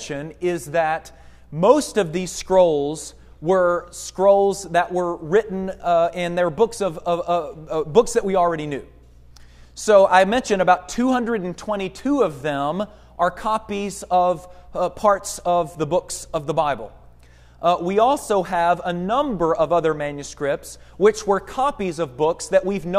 mention is that most of these scrolls were scrolls that were written uh, and they're books of, of uh, books that we already knew. So I mentioned about 222 of them are copies of uh, parts of the books of the Bible. Uh, we also have a number of other manuscripts which were copies of books that we've